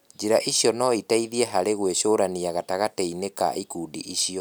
njĩra icio no iteithie harĩ gwĩcũrania gatagatĩ-inĩ ka ikundi icio.